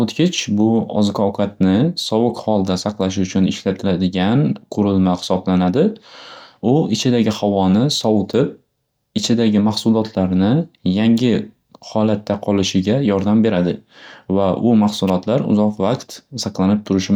Sovitgich bu oziq ovqatni sovuq holda saqlash uchun ishlatiladigan qurilma xisoblanadi. U ichidagi havoni sovitib ichidagi maxsulotlarni yangi xolatda qolishiga yordam beradi va u maxsulotlar uzoq vaqt saqlanib turishi